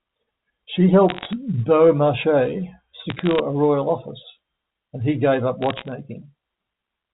She helped Beaumarchais secure a royal office, and he gave up watchmaking.